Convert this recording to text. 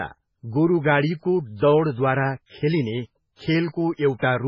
गोरुगाडीको दौडद्वारा खेलिने खेलको एउटा